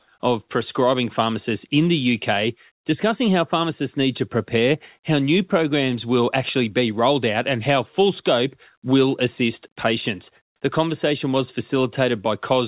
of prescribing pharmacists in the UK, discussing how pharmacists need to prepare, how new programs will actually be rolled out, and how full scope will assist patients. The conversation was facilitated by Kos